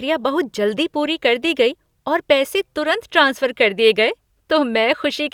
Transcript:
बहुत जल्दी पूरी कर दी गई और पैसे तुरंत ट्रांसफर कर दिए गए तो मैं खुशी